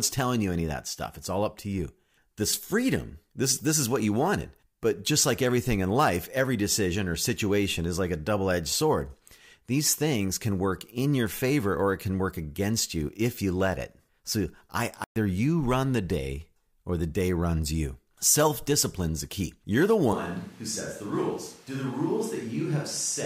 telling you any of that stuff. It's all up to you. This freedom, this, this is what you wanted. But just like everything in life, every decision or situation is like a double edged sword. These things can work in your favor or it can work against you if you let it. So I either you run the day or the day runs you. Self discipline's a key. You're the one who sets the rules. Do the rules that you have set,